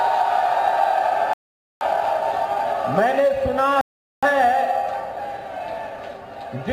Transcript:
मैंने सुना है